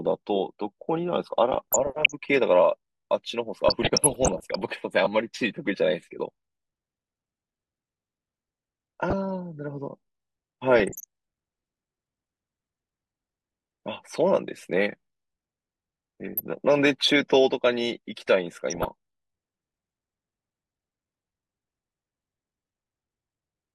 だと、どこになるんですかアラ、アラブ系だから、あっちの方ですかアフリカの方なんですか 僕、すいません。あんまり地理得意じゃないですけど。ああ、なるほど。はい。あ、そうなんですね。えーな、なんで中東とかに行きたいんですか今。